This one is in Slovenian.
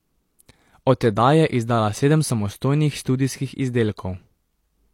Od tedaj je izdala sedem samostojnih studijskih izdelkov.